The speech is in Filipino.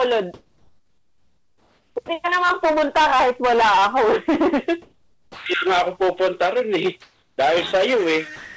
Bacolod. Hindi ka naman pumunta kahit wala ako. Hindi nga ako pupunta rin eh. Dahil sa iyo eh.